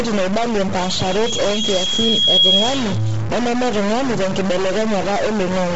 naibalie mpaasharot oo nkiasin e tungani oneme ne tung'ni tenkilebekenyata oling'ang'e.